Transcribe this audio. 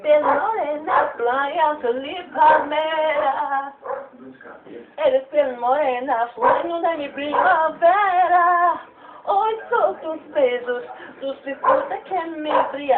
piel morena, playa, sol y Eres piel morena, sueño de mi primavera. Hoy son tus besos, tus disputas que me embriagan,